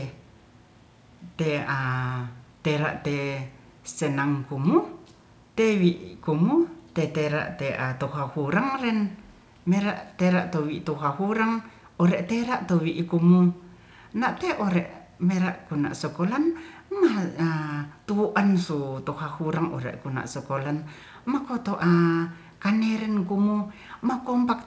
na'te'a tera te' senang kumuh te'i wi kumuh tetera te'a tokahurang ren mera'tera towi tuhahurang ore'tera towi iku'mu na'te ore mera'kunas sokolan ma'a tu'anso tokhahurang ore'kuna sokolan makoto'a kaneren kumu'makompak